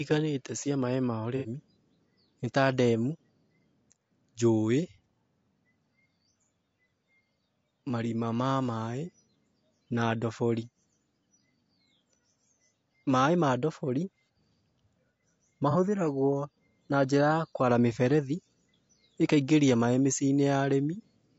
itiganĩte cia maaĩ ma ũrĩmi, nĩ ta ndemu, njũĩ, marima ma maaĩ, na ndobori. Maaĩ ma ndobori mahũthĩragwo na njĩra ya kwara mĩberethi, ĩkaingĩria maaĩ mĩciĩ-inĩ ya arĩmi,